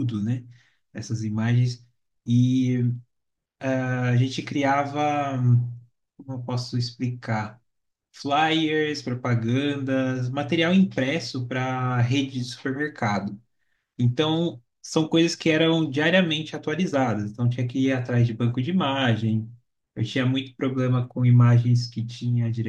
né? Essas imagens. E a gente criava, como eu posso explicar? Flyers, propagandas, material impresso para rede de supermercado. Então, são coisas que eram diariamente atualizadas. Então, tinha que ir atrás de banco de imagem. Eu tinha muito problema com imagens que tinha direito